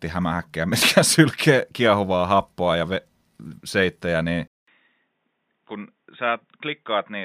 jättihämähäkkejä, mitkä sylkee kiehuvaa happoa ja ve- seittejä, niin – kun sä klikkaat